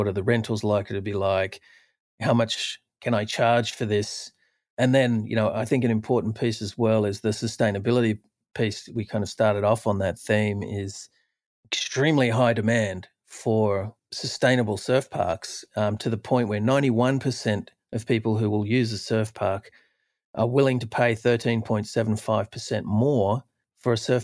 are the rentals likely to be like, how much can I charge for this? And then, you know, I think an important piece as well is the sustainability piece. We kind of started off on that theme is extremely high demand for sustainable surf parks um, to the point where 91% of people who will use a surf park are willing to pay 13.75% more for a surf